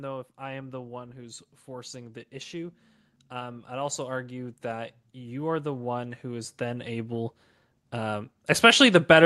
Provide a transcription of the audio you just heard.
though if I am the one who's forcing the issue, um, I'd also argue that you are the one who is then able, um, especially the better